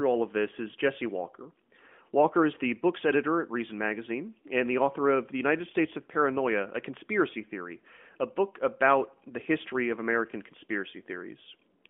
all of this is Jesse Walker. Walker is the books editor at Reason Magazine and the author of The United States of Paranoia, a Conspiracy Theory, a book about the history of American conspiracy theories.